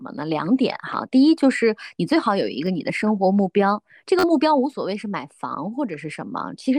么呢？两点哈，第一就是你最好有一个你的生活目标，这个目标无所谓是买房或者是什么，其实